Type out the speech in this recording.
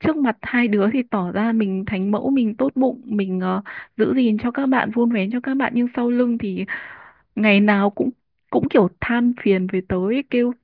trước mặt hai đứa thì tỏ ra mình thánh mẫu mình tốt bụng mình ờ, giữ gìn cho các bạn vun vén cho các bạn nhưng sau lưng thì ngày nào cũng cũng kiểu than phiền về tới kêu